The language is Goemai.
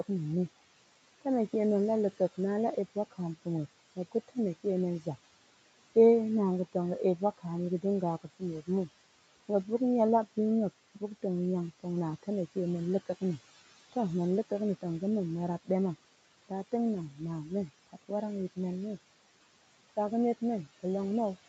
nna̱ nni, temeke men la la̱ƙek naan la eep wakaam pa̱ muop, muop ga̱ temeke men zak, ɗe naan ga̱ eep wakaam yi ga̱ pa̱ muop mu, muop buk lap bi muop buk tong niang ga̱na temeke men la̱ƙek nni, toh men la̱ƙek nna̱ tong ga̱ ma̱n muarap ɗem a, ndantengnaan na men pat warang nyit men mu, tsa ga̱niet men ga̱long mou,